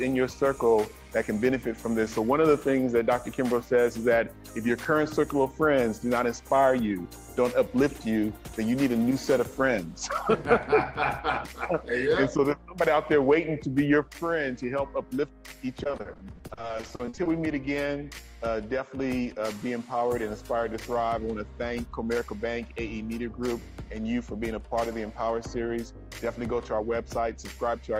your circle that can benefit from this. So one of the things that Dr. Kimbro says is that if your current circle of friends do not inspire you, don't uplift you, then you need a new set of friends. yeah. And so this somebody out there waiting to be your friend to help uplift each other. Uh, so until we meet again, uh, definitely uh, be empowered and inspired to thrive. I want to thank Comerica Bank, AE Media Group, and you for being a part of the Empower series. Definitely go to our website, subscribe to our